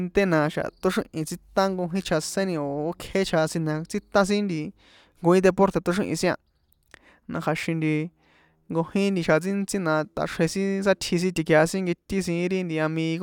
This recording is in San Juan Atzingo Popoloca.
gente na̱xa̱ tóxrihi̱n tsítan nkojin chjaséni o̱ ókjé chjasin na tsítan sin nkojin deporte̱ tóxrihi̱n sin a na kja̱xin nti nkojin xjan ntsíntsí na tꞌaxrje sin sátsji sin tikjea sin nketín siín ri amigo